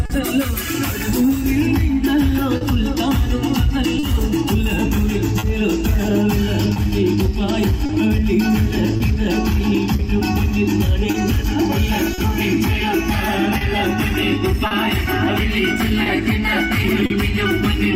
ముట్టల్లో ఉల్తాను మనల్లో ఉల్ల గురిలో కళ్ళకి ఉపాయి వెళ్ళి ఉల్ల కిదకి విడు నిన్నడే ఉల్ల గురిలో కళ్ళకి ఉపాయి వెళ్ళి చిల్ల కిదకి